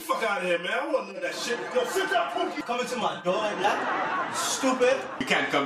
fuck out of here, man. I want none of that shit. Yo, sit that Pookie. Coming to my door like that? stupid. You can't come